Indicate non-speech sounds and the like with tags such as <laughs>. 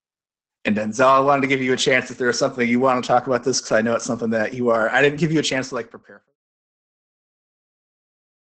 And Denzel, I wanted to give you a chance if there is something you want to talk about this because I know it's something that you are. I didn't give you a chance to like prepare for this, so <laughs> let me know if you hmm. want us